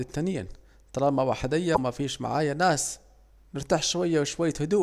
التنين، طالما وحديا ومفيش معايا ناس، نرتاح شوية وشوية هدوء